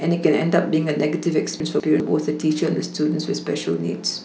and it can end up being a negative experience for both the teacher and the student with special needs